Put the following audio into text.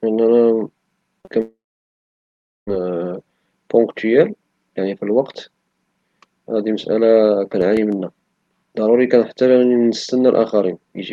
لانني بونكتويل يعني في الوقت هادي مسألة اللي كنعاني منها، ضروري حتى انا كنتسنى الاخرين اجيو